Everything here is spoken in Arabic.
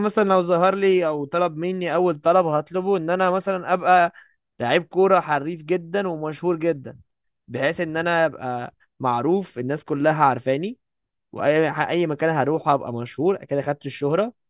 مثلا لو ظهر لي او طلب مني اول طلب هطلبه ان انا مثلا ابقى لعيب كورة حريف جدا ومشهور جدا بحيث ان انا ابقى معروف الناس كلها عارفاني واي اي مكان هروح ابقى مشهور كده خدت الشهرة